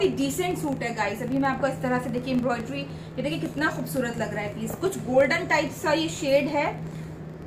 ही decent suit है guys अभी मैं आपको इस तरह से देखिए एम्ब्रॉयडरी ये देखिए कितना खूबसूरत लग रहा है पीस कुछ गोल्डन टाइप सा ये शेड है